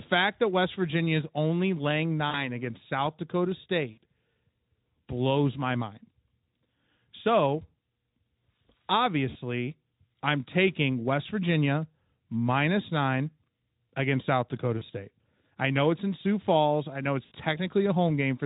fact that West Virginia is only laying 9 against South Dakota State blows my mind. So, obviously, I'm taking West Virginia minus nine against South Dakota State. I know it's in Sioux Falls. I know it's technically a home game for